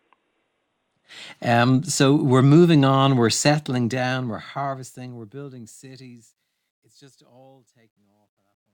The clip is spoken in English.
Um, so we're moving on, we're settling down, we're harvesting, we're building cities. It's just all taking off at that point,